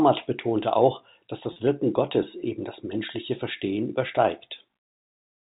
Baumert betonte auch, dass das Wirken Gottes eben das menschliche Verstehen übersteigt.